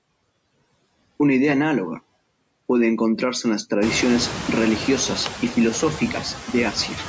Una idea análoga puede encontrarse en las tradiciones religiosas y filosóficas de Asia.